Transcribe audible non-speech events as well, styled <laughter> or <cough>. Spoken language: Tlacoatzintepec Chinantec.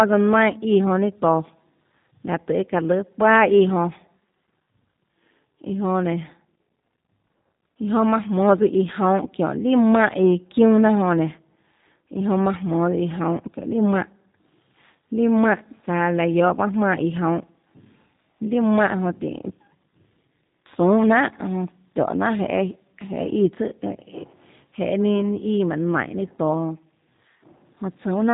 tsøã naínhãíâ jonã ninâ toå laã tøhê iâ çaâ lùâ paâ íã jonã iã jonã nénå iã jonã manã jmonå tsøã íã jounhå çiónhå lià mánhã iã çiunâ jnanà jonã nénå iã jonã manã jmonå tsøã íã jounhå çiónå lià mánhã lià mánhã çaå laå guiohå pahâ jmáãíã jounhå lià mánhã jonã tíhå tsuønê jnanhàjonã tiónhå jnanhà jeê jeê <hesitation> íã mánhå naínhå ninâ toå jonã manã tsuønê jnanhà